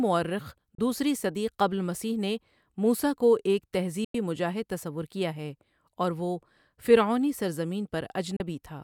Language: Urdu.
مؤرخ دوسری صدی قبل مسیح نے موسیٰ کو ایک تہذیبی مجاہد تصور کیا ہے اور وہ فروعونی سرزمین پر اجنبی تھا ۔